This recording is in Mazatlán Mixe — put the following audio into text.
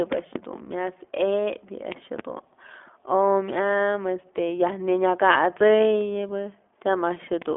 bi'i a'ax dun myas epyë yë a'ax jedun omyamën yaj nënyë kasëyëbë tyam a'ax jedun